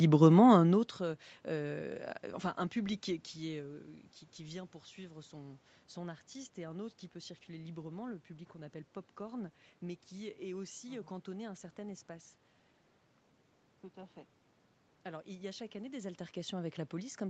librement, un autre, euh, enfin un public qui, est, qui est qui, vient poursuivre son, son artiste et un autre qui peut circuler librement, le public qu'on appelle popcorn, mais qui est aussi euh, mhm. cantonné à un certain espace. Tout à fait. Alors, il y a chaque année des altercations avec la police, comme